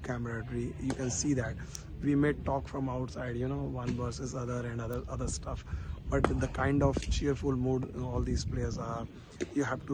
camaraderie. You can see that. We may talk from outside, you know, one versus other and other other stuff. But the kind of cheerful mood all these players are, you have to